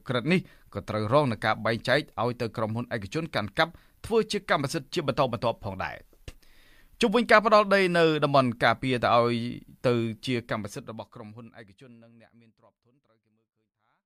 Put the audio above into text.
ក្រឹត្យនេះក៏ត្រូវរងនឹងការបែងចែកឲ្យទៅក្រុមហ៊ុនឯកជនកាន់កាប់ធ្វើជាកម្មសិទ្ធិជាបន្តបន្ទាប់ផងដែរ។ជំវិញការផ្ដាល់ដីនៅតំបន់ការពារទៅឲ្យទៅជាកម្មសិទ្ធិរបស់ក្រុមហ៊ុនឯកជននិងអ្នកមានទ្រព្យធនត្រូវគេមើលឃើញថា